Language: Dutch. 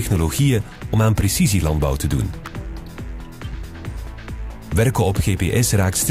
technologieën om aan precisielandbouw te doen. Werken op GPS raakt